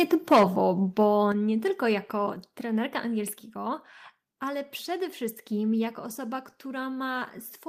nietypowo, bo nie tylko jako trenerka angielskiego, ale przede wszystkim jako osoba, która ma swoje